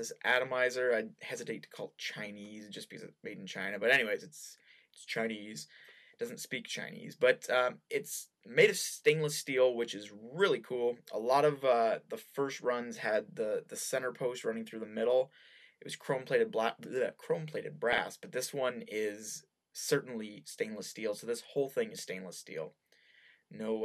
atomizer. I hesitate to call Chinese just because it's made in China, but anyways, it's it's Chinese. It doesn't speak Chinese, but um, it's made of stainless steel, which is really cool. A lot of uh, the first runs had the the center post running through the middle, it was chrome plated black, chrome plated brass, but this one is certainly stainless steel. So this whole thing is stainless steel. No,